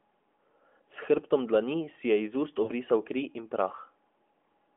S hrbtom dlani si je iz ust obrisal kri in prah.